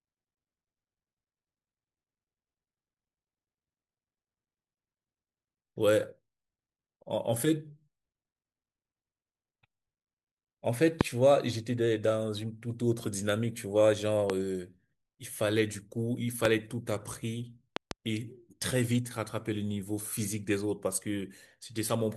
ouais. En, en fait, En fait, tu vois, j'étais de- dans une toute autre dynamique, tu vois, genre, euh, il fallait du coup, il fallait tout appris et très vite rattraper le niveau physique des autres parce que c'était ça mon